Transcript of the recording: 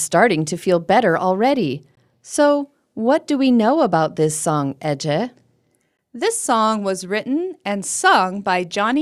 starting to feel better already. So, what do we know about this song, Ece? This song was written and sung by Johnny